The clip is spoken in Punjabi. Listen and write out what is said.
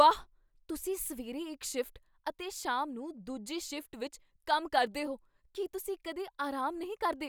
ਵਾਹ! ਤੁਸੀਂ ਸਵੇਰੇ ਇੱਕ ਸ਼ਿਫਟ ਅਤੇ ਸ਼ਾਮ ਨੂੰ ਦੂਜੀ ਸ਼ਿਫਟ ਵਿੱਚ ਕੰਮ ਕਰਦੇ ਹੋ! ਕੀ ਤੁਸੀਂ ਕਦੇ ਆਰਾਮ ਨਹੀਂ ਕਰਦੇ